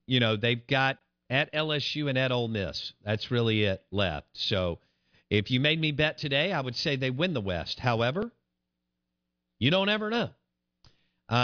you know, they've got at LSU and at Ole Miss. That's really it left. So if you made me bet today, I would say they win the West. However, you don't ever know.